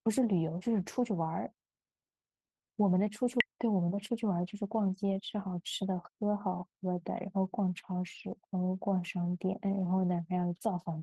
不是旅游，就是出去玩儿。我们的出去对，我们的出去玩儿就是逛街，吃好吃的，喝好喝的，然后逛超市，然后逛商店，嗯然后呢还有造访